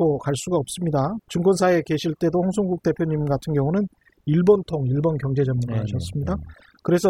갈 수가 없습니다. 증권사에 계실 때도 홍성국 대표님 같은 경우는 일본통, 일본 경제 전문가셨습니다. 네, 네, 네네, 네 그래서